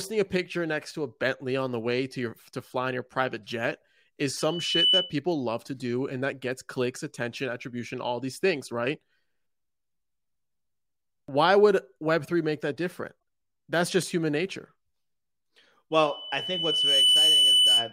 posting a picture next to a bentley on the way to your to fly in your private jet is some shit that people love to do and that gets clicks attention attribution all these things right why would web 3 make that different that's just human nature well, I think what's very exciting is that